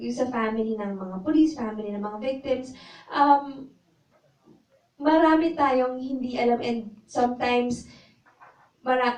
sa family ng mga police, family ng mga victims. Um, marami tayong hindi alam and sometimes mara,